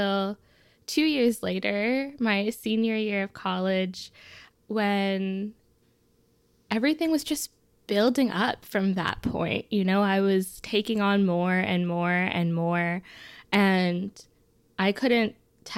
until two years later, my senior year of college, when everything was just building up from that point. You know, I was taking on more and more and more. And I couldn't